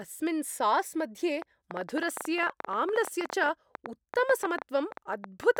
अस्मिन् सास् मध्ये मधुरस्य आम्लस्य च उत्तमसमत्वम् अद्भुतम्